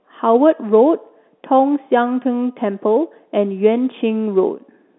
Howard Road Tong Sian Tng Temple and Yuan Ching Road